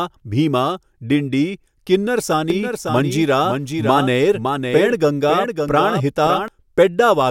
Bhima, Dindi, Kinnerasani, Manjira, Maner, Penganga, Pranahita, Peddavagu